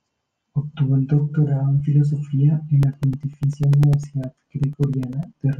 Obtuvo el doctorado en Filosofía en la Pontificia Universidad Gregoriana de